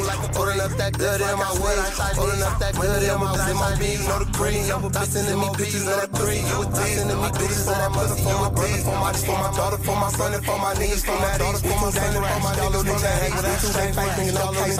like a breeze. Blessed like I sneeze. Folding up that good in my wood, I shot knees. Money over bitches, MOB, you know the creed. Stop sending me pictures of that pussy, you a tease. I do this for my mother, for my brother for my niece, for my daughter, for my son, and for my niggas from that east. We too dangerous. Y'all little niggas ain't hang with us. Straight face, nigga, no case.